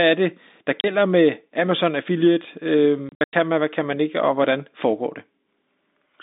er det, der gælder med Amazon Affiliate, øh, hvad kan man, hvad kan man ikke, og hvordan foregår det.